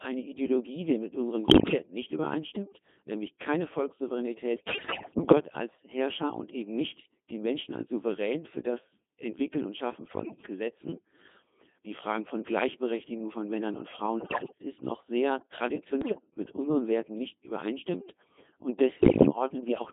eine Ideologie, die mit unseren Grundwerten nicht übereinstimmt, nämlich keine Volkssouveränität, Gott als Herrscher und eben nicht die Menschen als souverän für das Entwickeln und Schaffen von Gesetzen die Fragen von Gleichberechtigung von Männern und Frauen, alles ist noch sehr traditionell und mit unseren Werten nicht übereinstimmend. Und deswegen ordnen wir auch